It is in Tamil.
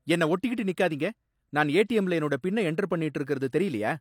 என்னை ஒட்டிக்கிட்டு நிக்காதீங்க! நான் ஏடிஎம்ல என்னோட பின்னை என்டர் பண்ணிட்டு இருக்கறது தெரிலையா?